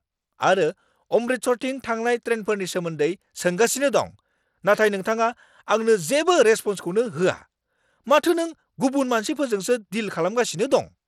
आरो अमृतसरथिं थांनाय ट्रेनफोरनि सोमोन्दै सोंगासिनो दं, नाथाय नोंथाङा आंनो जेबो रेसप'न्सखौनो होआ। माथो नों गुबुन मानसिफोरजोंसो डिल खालामगासिनो दं!